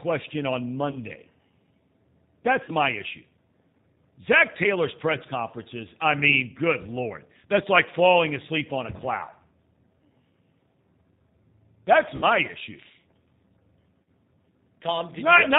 question on Monday. That's my issue. Zac Taylor's press conferences, I mean, good Lord. That's like falling asleep on a cloud. That's my issue. Tom, did not, you